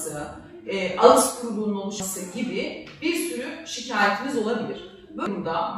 e, ağız kuruluğunun oluşması gibi bir sürü şikayetimiz olabilir. Böyle durumda